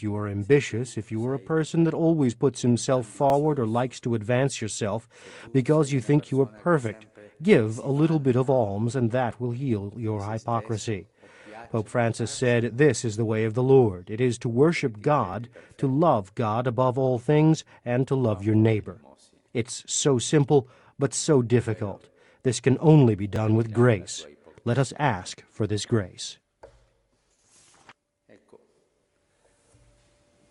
you were ambitious, if you were a person that always puts himself forward or likes to advance yourself because you think you are perfect, give a little bit of alms and that will heal your hypocrisy. Pope Francis said, This is the way of the Lord. It is to worship God, to love God above all things, and to love your neighbor. It's so simple, but so difficult. This can only be done with grace. Let us ask for this grace.